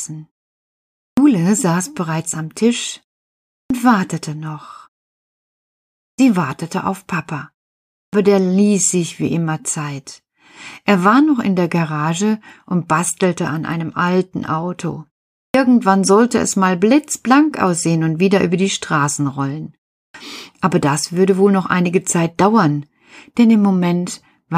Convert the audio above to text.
Jule saß bereits am Tisch und wartete noch. Sie wartete auf Papa, aber der ließ sich wie immer Zeit. Er war noch in der Garage und bastelte an einem alten Auto. Irgendwann sollte es mal blitzblank aussehen und wieder über die Straßen rollen. Aber das würde wohl noch einige Zeit dauern, denn im Moment